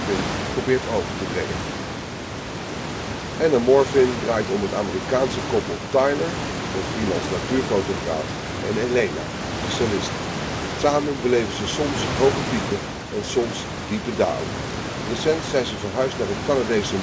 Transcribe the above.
probeert over te brengen. Anamorphin draait om het Amerikaanse koppel Tyler, een freelance natuurfotograaf, en Elena, een celliste. Samen beleven ze soms hoge pieken en soms diepe dalen. Recent zijn ze verhuisd naar het Canadese